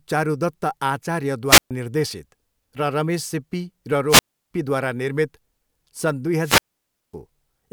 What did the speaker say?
चारुदत्त आचार्यद्वारा निर्देशित र रमेश सिप्पी र सिप्पीद्वारा निर्मित सन् दुई